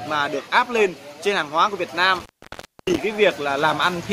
mà được áp lên trên hàng hóa của Việt Nam cái việc là làm ăn